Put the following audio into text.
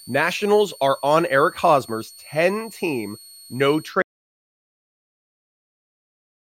Nationals are on Eric Hosmer's 10 team no trade